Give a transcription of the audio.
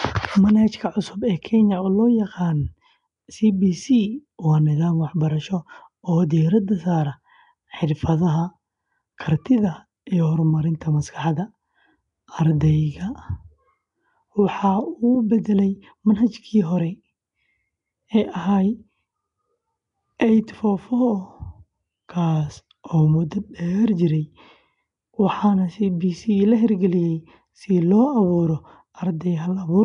Manhajka cusub ee Kenya ee loo yaqaan CBC waa nidaam waxbarasho oo diiradda saara xirfadaha, kartida, iyo horumarinta maskaxda ardayga. Waxa uu beddelay manhajkii hore ee eight-four-four, kaas oo muddo dheer jiray, waxaana CBC la hirgeliyey si loo abuuro arday hal-abuur